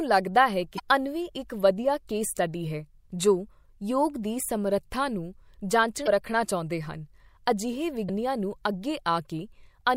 ਲੱਗਦਾ ਹੈ ਅਨਵੀ ਇੱਕ ਵਧੀਆ ਕੇਸ ਸਟਡੀ ਹੈ ਜੋ ਯੋਗ ਦੀ ਸਮਰੱਥਾ ਨੂੰ ਜਾਂਚਣਾ ਪਰਖਣਾ ਚਾਹੁੰਦੇ ਹਨ, ਅਜਿਹੇ ਵਿਗਿਆਨੀਆਂ ਨੂੰ ਅੱਗੇ ਆ ਕੇ